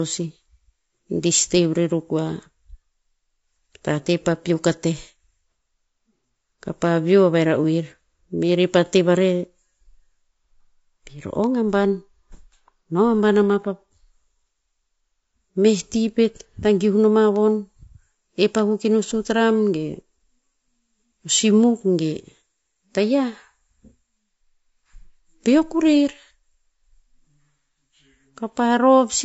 ror sih, distev rer o kua. Tate pa peok ateh. Kapa veo a vai ra'oer. Me rer pa te vare bir ong aban. No aban na ma pa, meh ti pet, tagiuh noma von, ep akuk ino sut ram ge, o simuk ge, tayiah, peok urer. Kapa rov si